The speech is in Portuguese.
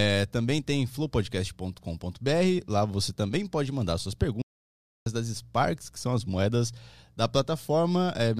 É, também tem flowpodcast.com.br. Lá você também pode mandar suas perguntas das Sparks, que são as moedas da plataforma, é,